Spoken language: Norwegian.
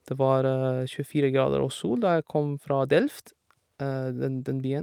Det var tjuefire grader og sol da jeg kom fra Delft, den den byen.